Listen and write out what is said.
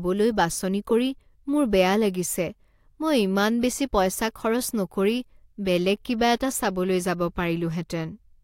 চাবলৈ বাছনি কৰি মোৰ বেয়া লাগিছে মই ইমান বেছি পইচা খৰচ নকৰি বেলেগ কিবা এটা চাবলৈ যাব পাৰিলোঁহেঁতেন।